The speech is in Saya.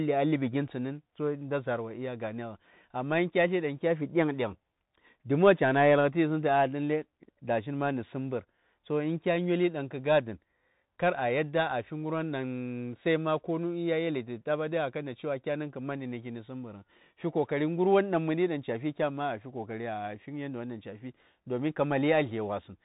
tsən, amma kya tlə ɗaŋ kya fi dyaŋ dyaŋ cana yel ŋə tə yisənyi tu dashin nə səmbər so, kya nyol kə ga dəni kada ayi git konu tə yi:səŋyi tu kinə səmbərəŋ, fi kokari ŋən ɗaŋ ca fi kyani ma afi domin ka mali a dhe wasəŋ